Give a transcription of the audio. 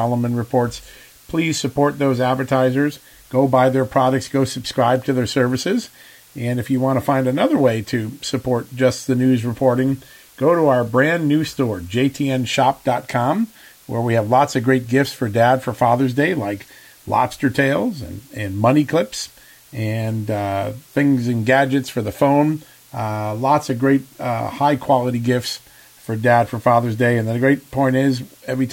Solomon Reports, please support those advertisers go buy their products, go subscribe to their services. And if you want to find another way to support just the news reporting, go to our brand new store, jtnshop.com, where we have lots of great gifts for dad for Father's Day, like lobster tails and, and money clips and uh, things and gadgets for the phone. Uh, lots of great uh, high quality gifts for dad for Father's Day. And the great point is, every